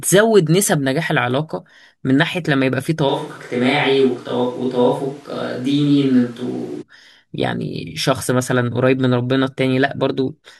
بتزود نسب نجاح العلاقة من ناحية لما يبقى في توافق اجتماعي وكتو- وتوافق آه، ديني ان انتوا يعني شخص مثلا قريب من ربنا التاني لا برضو